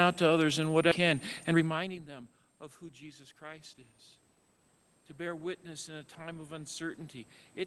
out to others in whatever can and reminding them of who Jesus Christ is. To bear witness in a time of uncertainty, it's